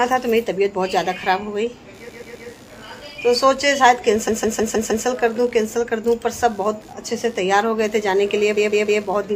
था तो मेरी तबीयत बहुत ज़्यादा ख़राब हो गई तो सोचे शायद कैंसिल कर दूं कैंसिल कर दूं पर सब बहुत अच्छे से तैयार हो गए थे जाने के लिए बहुत दिन